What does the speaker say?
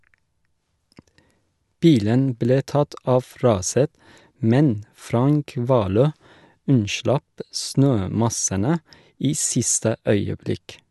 Bilen ble tatt av raset, men Frank Valø unnslapp snømassene i siste øyeblikk.